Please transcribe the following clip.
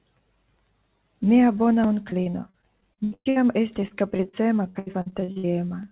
Mia bona onklino, mi ĉiam estis kapricema kaj fantaziema.